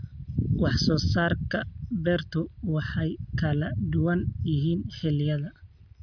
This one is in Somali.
Wax soo saarka beertu way kala duwan yihiin xilliyada.